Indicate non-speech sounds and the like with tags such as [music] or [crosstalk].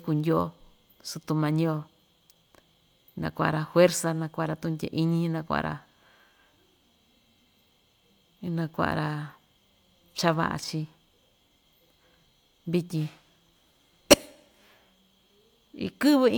ikuu ndyoo sutumañi‑yo, nakuaꞌa‑ra fuerza nakuaꞌa‑ra tuꞌun ndyee iñi nakuaꞌa‑ra inakuaꞌa‑ra cha‑vaꞌa chii, vityin [noise] ikɨꞌvɨ